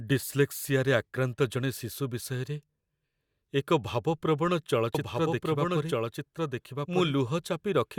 ଡିସ୍ଲେକ୍ସିଆରେ ଆକ୍ରାନ୍ତ ଜଣେ ଶିଶୁ ବିଷୟରେ ଏକ ଭାବପ୍ରବଣ ଚଳଚ୍ଚିତ୍ର ଦେଖିବା ପରେ, ମୁଁ ଲୁହ ଚାପି